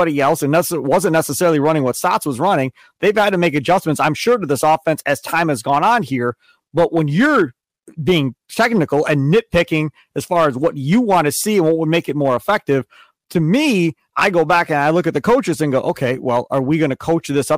else, and wasn't necessarily running what Stotts was running. They've had to make adjustments, I'm sure, to this offense as time has gone on here. But when you're being technical and nitpicking as far as what you want to see and what would make it more effective, to me, I go back and I look at the coaches and go, okay, well, are we going to coach this up